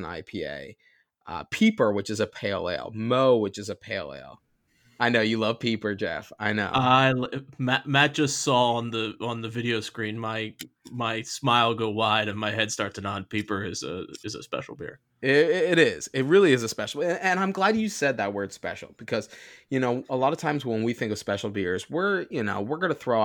IPA, uh, Peeper, which is a pale ale, Mo, which is a pale ale. I know you love Peeper, Jeff. I know. I Matt, Matt just saw on the on the video screen my my smile go wide and my head start to nod. Peeper is a is a special beer it, it is. It really is a special. And I'm glad you said that word special because, you know, a lot of times when we think of special beers, we're, you know, we're going to throw